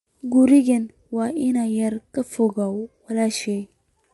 Gurigu waa in yar oo fog walaashay